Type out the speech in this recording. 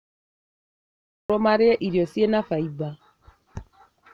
marĩe ĩrio cĩina faimba